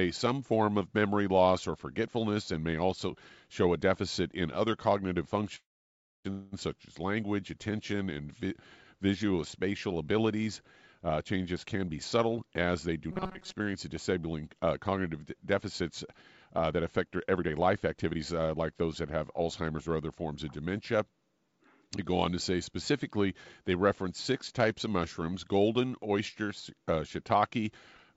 some form of memory loss or forgetfulness and may also show a deficit in other cognitive functions such as language, attention, and vi- visual spatial abilities. Uh, changes can be subtle as they do not experience a disabling uh, cognitive de- deficits uh, that affect their everyday life activities, uh, like those that have Alzheimer's or other forms of dementia. They go on to say specifically, they reference six types of mushrooms golden, oyster, uh, shiitake,